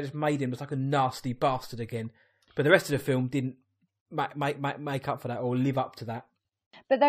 just made him as like a nasty bastard again. But the rest of the film didn't make make make up for that or live up to that. But they're